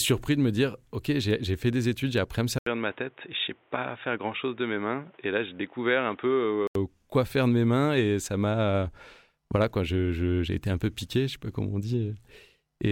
surpris de me dire Ok, j'ai fait des études, j'ai appris à me servir de ma tête, et je sais pas faire grand chose de mes mains. Et là, j'ai découvert un peu euh, quoi faire de mes mains, et ça m'a. voilà, quoi, j'ai été un peu piqué, je sais pas comment on dit. Et